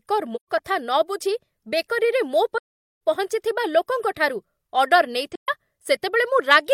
Becker କଥା ନବୁଝି ବେକରୀରେ ମୋ ପହଞ୍ଚିଥିବା ଲୋକଙ୍କଠାରୁ ଅର୍ଡର୍ ନେଇଥିଲା, ସେତେବେଳେ ମୁଁ